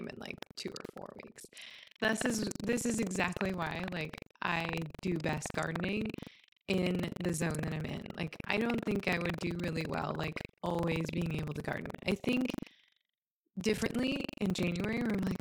in like 2 or 4 weeks. This is this is exactly why like I do best gardening in the zone that I'm in. Like I don't think I would do really well like always being able to garden. I think differently in January where I'm like,